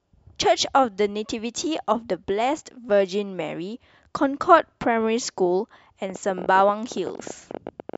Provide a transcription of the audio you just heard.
Church of the Nativity of the Blessed Virgin Mary Concord Primary School and Sembawang Hills